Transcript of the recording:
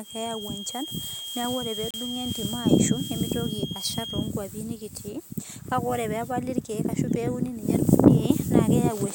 naapeeeyau enchan neeku ore pee epali ilkeek naa